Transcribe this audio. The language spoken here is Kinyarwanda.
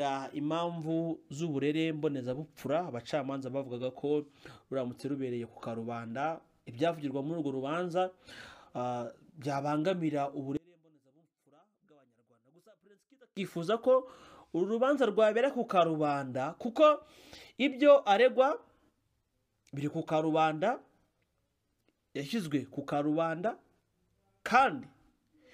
impamvu z'uburere mbonezabupfura abacamanza bavugaga ko ruramutse rubereye ku karubanda ibyavugirwa muri urwo rubanza ah, byabangamira uburere mbonezabupfura bw'abanyarwanda gusa purensikidi akifuza ko uru rubanza rwabera ku karubanda kuko ibyo aregwa biri ku karubanda yashyizwe ku karubanda kandi